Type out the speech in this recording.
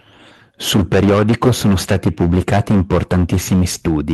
Sul periodico sono stati pubblicati importantissimi studi, che